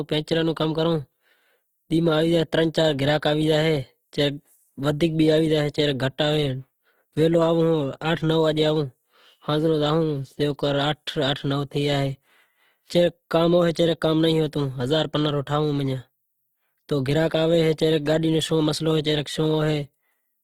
پنچروں نو کام کروں، ترن چار گراہک آوی جائیں ودھیک بئے آوے جائیں کے را گھٹ آوے جائیں۔ کام ماہ ویہلو آئوں ہات آٹھ نو تھے زائیں، گراہک آوے کہ گاڈی ماں شوں مسئلو ہوئے